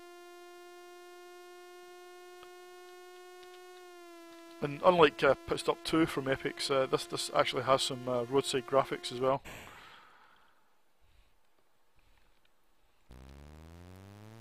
And unlike uh, Pit Stop 2 from Epyx, uh, this, this actually has some uh, roadside graphics as well.